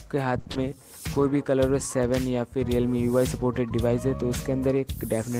आपके हाथ में कोई भी कलर है सेवन या फिर Realme you supported device है तो उसके अंदर एक डेफिनेटली